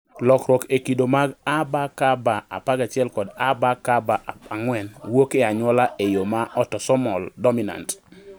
Lokruok e kido mag ABCB11 kod ABCB4 wuok e anyuola e yo ma autosomal dominant